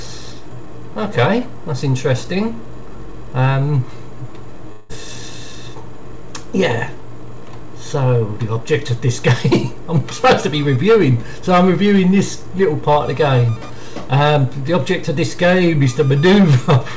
okay, that's interesting. Um, yeah, so the object of this game, I'm supposed to be reviewing, so I'm reviewing this little part of the game. Um, the object of this game is to maneuver